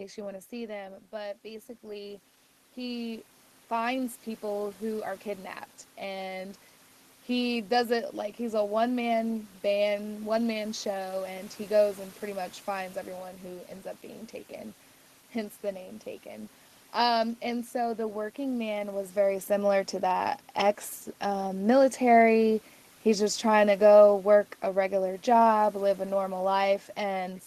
case you want to see them, but basically he finds people who are kidnapped and he does it like he's a one man band, one man show, and he goes and pretty much finds everyone who ends up being taken, hence the name Taken. Um, and so the working man was very similar to that ex um, military. He's just trying to go work a regular job, live a normal life, and